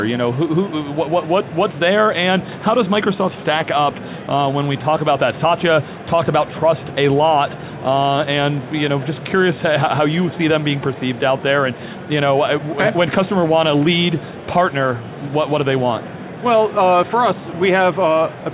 You know, who, who, what, what, what's there and how does Microsoft stack up uh, when we talk about that? Satya talked about trust a lot uh, and you know, just curious how you see them being perceived out there and you know, uh, okay. when customer want a lead partner, what, what do they want? Well, uh, for us, we have, uh, I